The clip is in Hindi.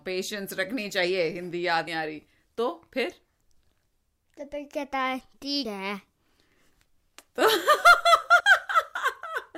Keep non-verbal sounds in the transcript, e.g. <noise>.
पेशेंस रखनी चाहिए हिंदी याद नहीं आ रही तो फिर तो कहता है ठीक है तो <laughs>